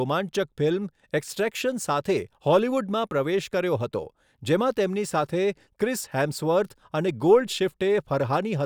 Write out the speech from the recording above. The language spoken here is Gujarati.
રોમાંચક ફિલ્મ એક્સટ્રેક્શન સાથે હોલિવૂડમાં પ્રવેશ કર્યો હતો, જેમાં તેમની સાથે ક્રિસ હેમ્સવર્થ અને ગોલ્ડશિફ્ટે ફરહાની